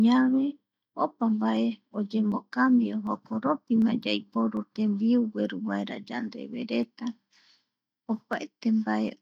añave opa mbae oyemocambio jokoropima yaiporu tembiu gueru vaera yandevereta, opaete mbae